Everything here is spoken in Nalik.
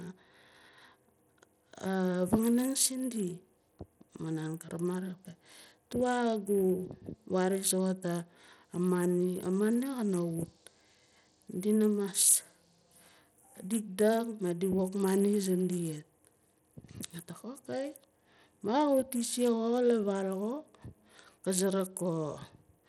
fanganing sindi ma nan ka ramarat ka piat tuwa gu soxot a mani a mani kana wut dina mas didak madi wok mani sindia ma kawaat iziz xo la vaal xo ka savak ko